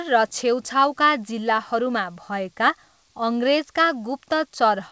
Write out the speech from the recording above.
र छेउछाउका जिल्लाहरूमा भएका अङ्ग्रेजका गुप्तचरहरू